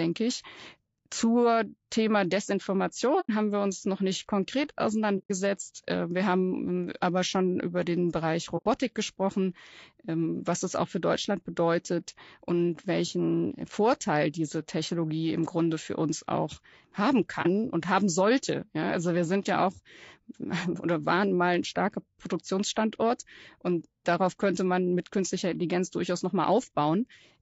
denke ich zur Thema Desinformation haben wir uns noch nicht konkret auseinandergesetzt. Äh, wir haben ähm, aber schon über den Bereich Robotik gesprochen, ähm, was das auch für Deutschland bedeutet und welchen Vorteil diese Technologie im Grunde für uns auch haben kann und haben sollte. Ja, also wir sind ja auch oder waren mal ein starker Produktionsstandort und darauf könnte man mit künstlicher Intelligenz durchaus nochmal aufbauen.